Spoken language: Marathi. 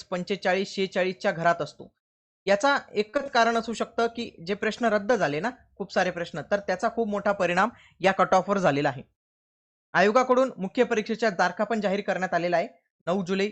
पंचेचाळीस शेचाळीसच्या घरात असतो याचा एकच कारण असू शकतं की जे प्रश्न रद्द झाले ना खूप सारे प्रश्न तर त्याचा खूप मोठा परिणाम या कट ऑफवर झालेला आहे आयोगाकडून मुख्य परीक्षेच्या तारखा पण जाहीर करण्यात आलेला आहे नऊ जुलै